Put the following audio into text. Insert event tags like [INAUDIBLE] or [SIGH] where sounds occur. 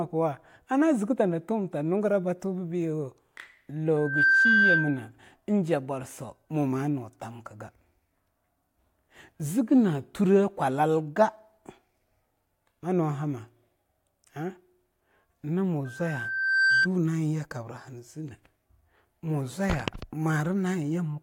ana zkkai ta ntuwamta nungurab batubbayewo [NOISE] luga shiyemuna n'jabwarsawa mo mano tamkga, zgna ture kwalalga ma nuwonhama ahnyina mo zwaya do na'a eing yakabra hanzne, mo zwaya marna'a eing ya mo